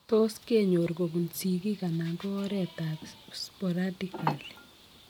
Tos kenyor kobun sigiik anan ko en oret ab sporadically